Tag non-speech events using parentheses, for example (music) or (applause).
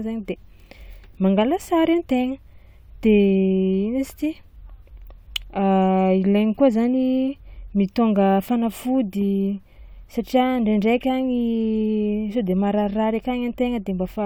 zany de mangala sary an-tegna de ino izy ty (noise) (hesitation) ilaigny koa zany mitônga fanafody satria ndraindraiky agny sao de mararirary akagny an-tegna de mba fa